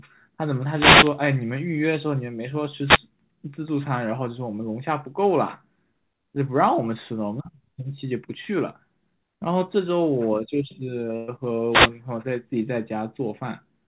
他怎么他就说，哎，你们预约的时候你们没说吃自自助餐，然后就说我们龙虾不够了，就不让我们吃了，我们很生气就不去了。然后这周我就是和我女朋友在自己在家做饭，